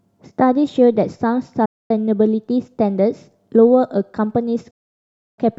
studies show that sound sustainability standards lower a company's